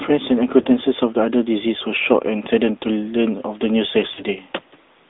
friends and acquaintances of the other deceased were shocked and saddened to learn of the news yesterday